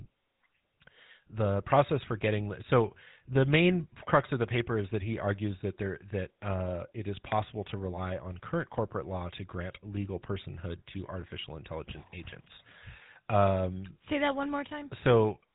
the process for getting so the main crux of the paper is that he argues that there that uh, it is possible to rely on current corporate law to grant legal personhood to artificial intelligent agents. Um, Say that one more time. So